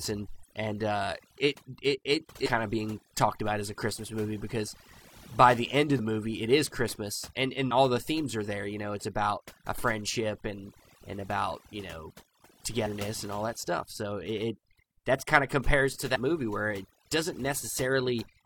and uh, it it it is kind of being talked about as a Christmas movie because by the end of movie, it is Christmas, and and all the themes are there. You know, it's about a friendship and and about you know togetherness and all that stuff. So it, it that's kind of compares to that movie where it doesn't necessarily